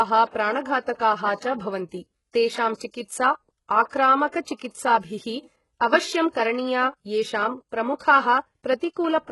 प्राणघातकाः च भवन्ति, तेषां चिकित्सा आक्रामकचिकित्साभिः अवश्यं करणीया येषां प्रमुखाः